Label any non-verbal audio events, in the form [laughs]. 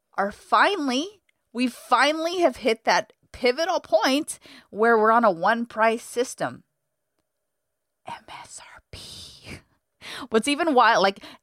are finally we finally have hit that pivotal point where we're on a one price system MSRP [laughs] what's even wild like